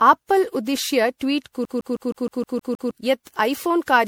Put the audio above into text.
Apple उद्दिश्य tweet कुरु यत् ऐफोन्